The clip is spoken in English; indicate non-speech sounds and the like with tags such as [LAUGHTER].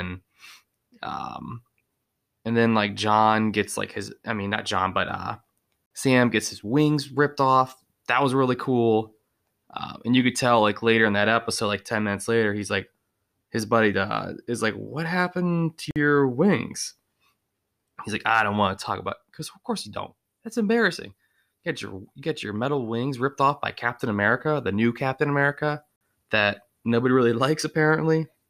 and um and then like John gets like his I mean not John but uh Sam gets his wings ripped off. That was really cool. Um, and you could tell like later in that episode, like 10 minutes later, he's like, his buddy uh, is like, what happened to your wings? He's like, I don't want to talk about because of course you don't. That's embarrassing get your get your metal wings ripped off by Captain America, the new Captain America that nobody really [LAUGHS] likes apparently.